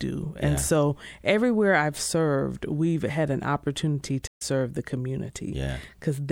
do. Yeah. And so, everywhere I've served, we've had an opportunity to serve the community. Yeah. Because